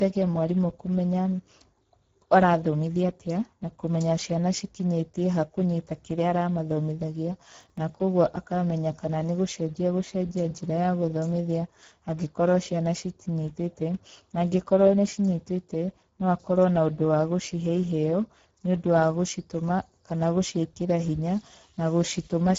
ũteithagia mwarimũ kũmenya arathomithia atĩa, na kũmenya ciana cikinyĩtie ha kũnyita kĩrĩa aramathomithagia, na kũguo akamenya kana nĩ gũcenjia agũcenjia njĩra ya gũthomithia angĩkorwo ciana citinyitĩte. Na angĩkorwo nĩ cinyitĩte, no akorwo na ũndũ wa gũcihe iheeo, nĩ ũndũ wa gũcitũma kana gũciĩkĩra hinya na gũcitũma